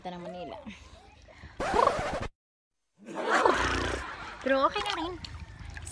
ng Manila. Pero okay na rin.